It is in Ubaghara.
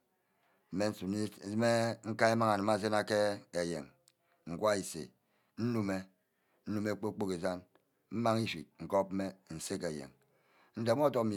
íse nnumeh. nnumeh kpor-kpork esan mmang ishick ngopme nse ke eyen nrem odum